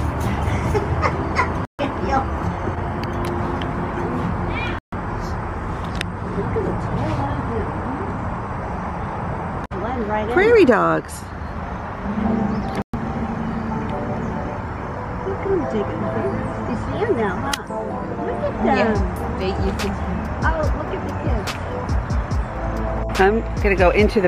Right Prairie in. dogs. Look at them You see them now, huh? Look at them. Yeah, they, you can... Oh, look at the kids. I'm going to go into the